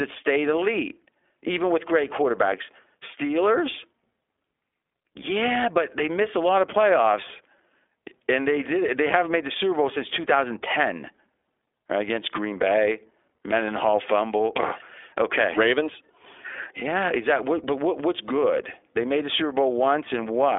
that stayed elite, even with great quarterbacks? Steelers? Yeah, but they miss a lot of playoffs. And they did they haven't made the Super Bowl since 2010. Right, against Green Bay, Hall fumble. Ugh. Okay. Ravens? Yeah, is that what but what what's good? They made the Super Bowl once and